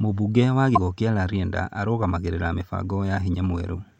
Mũmbunge wa gĩcigo kĩa Rarieda nĩ arũgamagĩrĩra mĩbango ya hinya mwerũ.